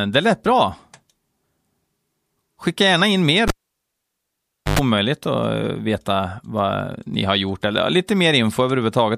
det lät bra. Skicka gärna in mer omöjligt att eh, veta vad ni har gjort. Eller lite mer info överhuvudtaget